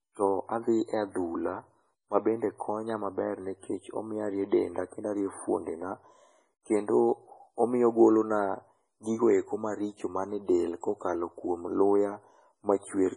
to adhi e adhula ma bende konya maber nikech omiyo arie denda kendo arie fuondena kendo omiyo ogolona gigo eko maricho man edel kokalo kuom luya